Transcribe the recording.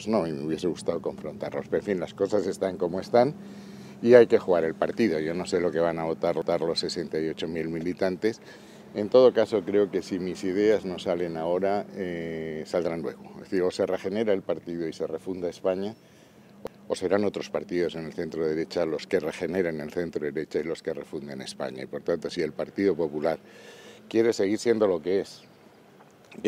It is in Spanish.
no, y me hubiese gustado confrontarlos. Pero en fin, las cosas están como están y hay que jugar el partido. Yo no sé lo que van a votar los 68.000 militantes. En todo caso, creo que si mis ideas no salen ahora, eh, saldrán luego. Es decir, o se regenera el partido y se refunda España, o serán otros partidos en el centro derecha los que regeneren el centro derecha y los que refunden España. Y por tanto, si el Partido Popular quiere seguir siendo lo que es.